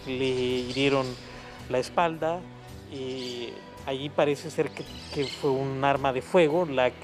Le hirieron la espalda y Allí parece ser que, fue un arma de fuego la, que,